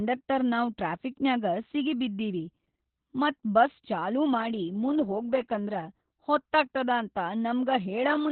conductor ನಾವ್‌ ಟ್ರಾಫಿಕ್‌ನ್ಯಾಗ ಸಿಗಿಬಿದ್ದೀವಿ ಮತ್‌ ಬಸ್‌ ಚಾಲೂ ಮಾಡಿ ಮುಂದ್‌ ಹೋಗಬೇಕಂದ್ರ ಹೊತ್ತಾಗ್ತದ ಅಂತ ನಮ್ಗ ಹೇಳಮುಂದ